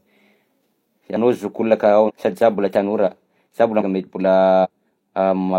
zokiolona ka ao sady zaho mbola tanora, zaho mbola mety mbola